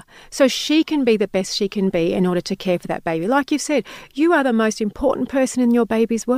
So she can be the best she can be in order to care for that baby. Like you've said, you are the most important person in your baby's